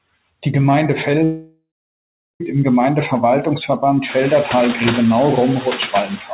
Die Gemeinde Feldatal im Gemeindeverwaltungsverband Feldatal-Grebenau-Romrod-Schwalmtal.